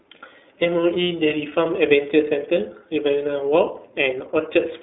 M O E Dairy Farm Adventure Centre Riverina Walk and Orchard